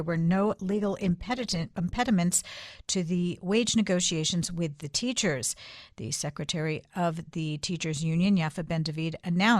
were no legal impediments to the wage negotiations with the teachers. The secretary of the teachers union, Yafa Ben David, announced